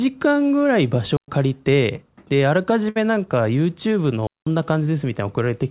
時間ぐらい場所借りてであらかじめなんか YouTube のんな感じですみたいな送られて